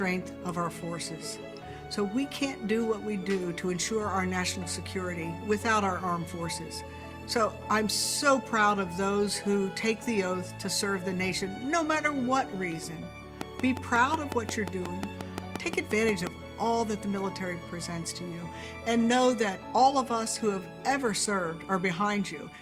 strength of our forces. So we can't do what we do to ensure our national security without our armed forces. So I'm so proud of those who take the oath to serve the nation, no matter what reason. Be proud of what you're doing. Take advantage of all that the military presents to you. And know that all of us who have ever served are behind you